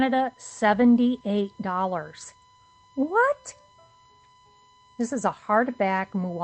Canada, $78. What? This is a hardback Moana